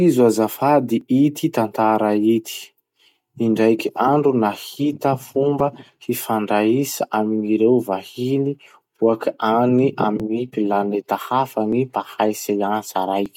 azafady ity tantara ity: Indraiky andro, nahita fomba hifandraisa amin'ireo vahiny boaky agny amy planeta hafa ny mpahay siansa raiky.